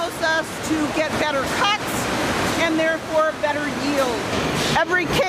us to get better cuts and therefore better yield. Every